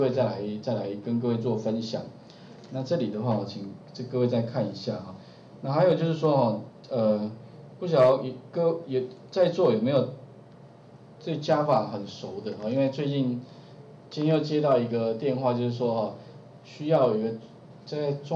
会再来再来跟各位做分享。那这里的话，我请这各位再看一下哈。那还有就是说哈，呃，不晓得也也在座有没有对加法很熟的哈，因为最近。今天又接到一个电话，就是说哈，需要一个在